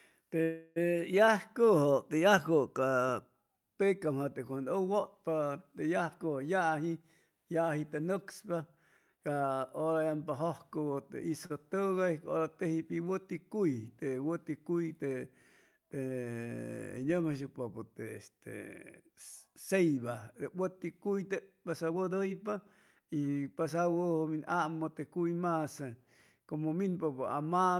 Te yajcuju te yajcuju ca pecam jate cuando u wutpa te yajcu yaji yaji tun nuespa ca una yampana jujcuwu te isu tugay ca ura iteji pi wuti cuy y te wuti cuy te te u numjacsucu te este ceiba te wuti cuy te pasadu wuduypa y pasadu wuju min amu te cuy